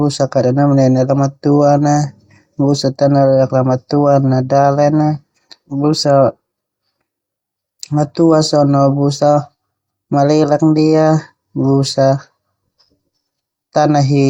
busa kada namanene lamatuan na, busa ta nalellak lamatuan na dalen na, busa matua so na busa malelak, busa ta nahik